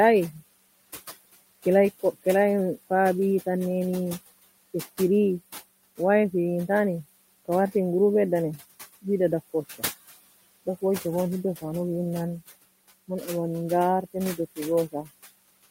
kelay kelay kelay fabi, tanin, esiri, waiyafejintani, kawartin gourpeadani, wida dafosha, daffja gon hido fa nougeinan, man aman gar tenido tigosa,